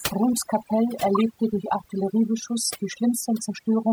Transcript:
Brunskappel erlebte durch Artilleriebeschuss die schlimmsten Zerstörungen